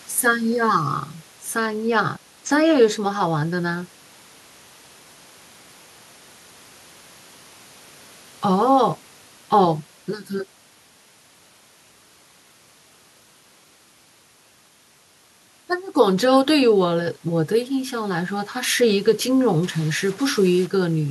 三亚啊三亚，三亚有什么好玩的呢？哦，哦，但是广州对于我来我的印象来说，它是一个金融城市，不属于一个旅